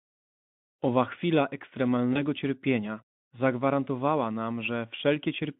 Owa chwila ekstremalnego cierpienia zagwarantowała nam, że wszelkie